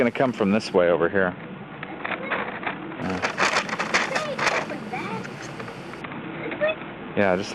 going to come from this way over here. Yeah, just